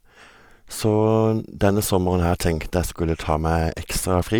Så denne sommeren her tenkte jeg skulle ta meg ekstra fri.